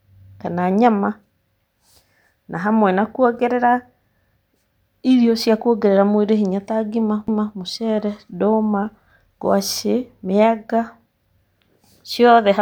kana nyama, na hamwe na kuongerera irio cia kuongerera mwĩrĩ hinya ta ngima, mũceere, ndũma, ngwacĩ, mĩanga, ciothe